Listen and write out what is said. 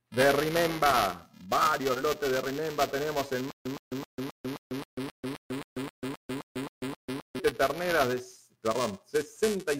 De Rimemba, varios lotes de Rimemba tenemos en terneras, de, perdón, 67